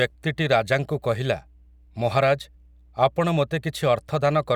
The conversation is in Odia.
ବ୍ୟକ୍ତିଟି ରାଜାଙ୍କୁ କହିଲା, ମହାରାଜ, ଆପଣ ମୋତେ କିଛି ଅର୍ଥଦାନ